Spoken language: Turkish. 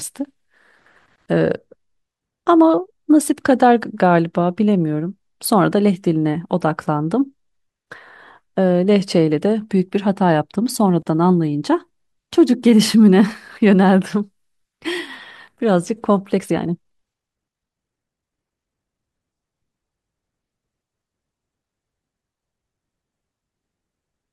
dersti. E, ama nasip kader galiba bilemiyorum. Sonra da Leh diline odaklandım. e, lehçeyle de büyük bir hata yaptığımı sonradan anlayınca çocuk gelişimine yöneldim. Birazcık kompleks yani.